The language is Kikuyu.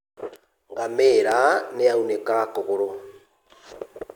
Ngamĩra nĩ yaunĩka kũgũrũ.